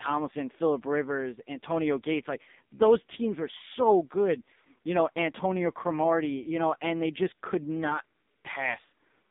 Tomlinson, Philip Rivers, Antonio Gates. Like those teams were so good. You know, Antonio Cromartie. You know, and they just could not pass